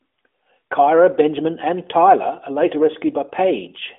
Kyra, Benjamin, and Tyler are later rescued by Paige.